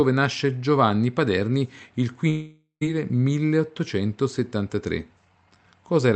nasce Giovanni Paderni il 15 aprile 1873. Cosa era